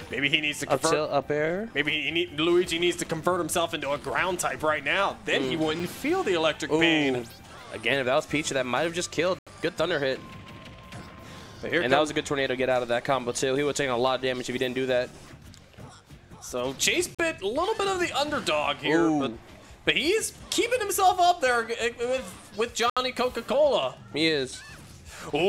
Maybe he needs to convert. Up, up air. Maybe he need, Luigi needs to convert himself into a ground type right now. Then he mm. wouldn't feel the electric Ooh. pain. Again, if that was Peach, that might have just killed. Good thunder hit. and that was a good tornado to get out of that combo too. He would have taken a lot of damage if he didn't do that. So Chase bit a little bit of the underdog here, but but he's keeping himself up there eh, with with Johnny Coca-Cola. He is. Ooh,